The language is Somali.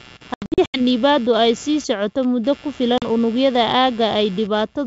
Haddii xannibaadda ay sii socoto muddo ku filan, unugyada aagga ay dhibaatadu